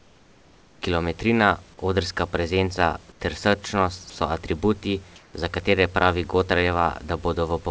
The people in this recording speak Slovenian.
Kilometrina, odrska prezenca ter srčnost so atributi, za katere pravi Gotarjeva, da bodo v